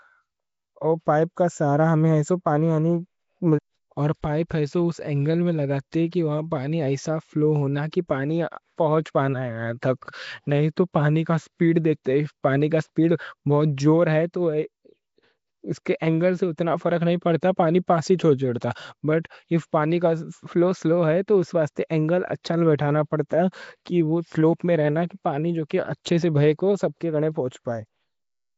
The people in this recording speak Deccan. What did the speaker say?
پائپ ایسو اس انگل میں لگاتے کہ وہاں پانی ایسو فلو ہونا کہ پانی پہنچ پانا۔ نہیں تو پانی کا اسپیڈ دیکھتے، پانی کا اسپیڈ بہت زور ہے تو اس کے انگل سے اتنا فرق نہیں پڑتا۔ پانی پاسے چھوڑ جڑتا، پانی کا فلو سلو ہے تو اس واسطے انگل اچھا لبٹھانا پڑتا کہ وہ سلوپ میں رہنا۔ کہ پانی جو کہ اچھے سے بھئے کو سب کے گھنے پہنچ پائے